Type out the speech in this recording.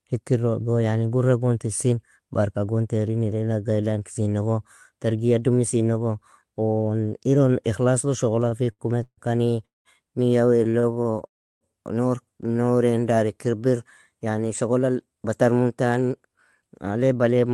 hikir rogo yani gurra gontisi, barka gon tierin irin regy dagsinogo, tergiya dumisinogo, oun iron ikhlaslo shoghola fi kumenkani niya wealogo nour_nourin darik irbir yani shogolal batar muntan leba leab